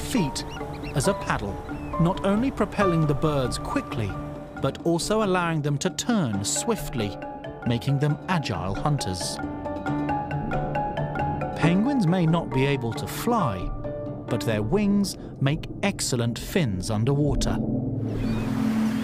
feet as a paddle, not only propelling the birds quickly, but also allowing them to turn swiftly, making them agile hunters. Penguins may not be able to fly, but their wings make excellent fins underwater.